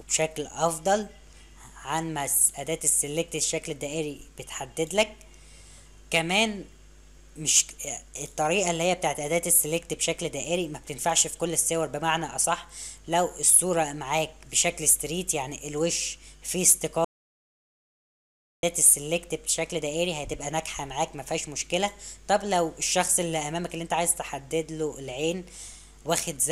وبشكل افضل عن ما اداه السلكت الشكل الدائري بتحدد لك كمان مش الطريقه اللي هي بتاعت اداه السيلكت بشكل دائري ما بتنفعش في كل الصور بمعنى اصح لو الصوره معاك بشكل ستريت يعني الوش فيه استقامه فاداه السيلكت بشكل دائري هتبقى ناجحه معاك ما فيهاش مشكله طب لو الشخص اللي امامك اللي انت عايز تحدد له العين واخد